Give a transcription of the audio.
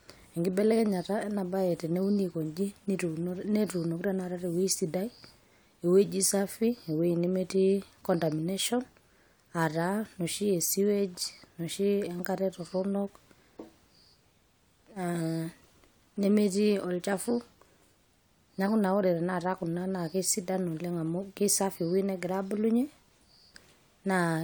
enkibelekenyata ena bae teneuni aikoji, netuunoki tanakata tewueji sidai, ewueji safi, ewueji nemetii contamination ,ah taa noshi e sewage ,enkare torronok. Na nemetii olchafu, neeku ore tanakata kuna na kesidanu oleng' amu kisafi ewueji negira abulunye, naa